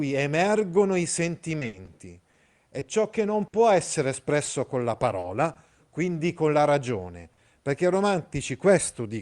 emergono i sentimenti e ciò che non può essere espresso con la parola, quindi con la ragione, perché i romantici questo